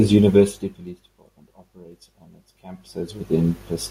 University Police Department operates on its campuses within